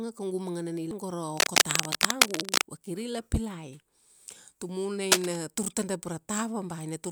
kaugu mangana nilaun go ra oko tava tagu, vakir ila pilai. Tumu na ina, tur tadap ra tava, ba ina tur